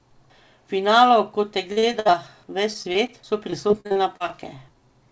V finalu, ko te gleda ves svet so prisotne napake.